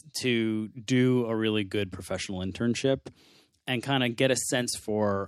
to do a really good professional internship and kind of get a sense for